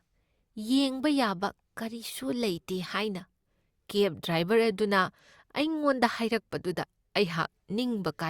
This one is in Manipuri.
ꯌꯦꯡꯕ ꯌꯥꯕ ꯀꯔꯤꯁꯨ ꯂꯩꯇꯦ ꯍꯥꯏꯅ ꯀꯦꯕ ꯗ꯭ꯔꯥꯏꯕꯔ ꯑꯗꯨꯅ ꯑꯩꯉꯣꯟꯗ ꯍꯥꯏꯔꯛꯄꯗꯨꯗ ꯑꯩꯍꯥꯛ ꯅꯤꯡꯕ